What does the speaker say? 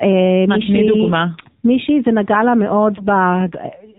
אה, מה, תני דוגמה. מישהי, זה נגע לה מאוד ב...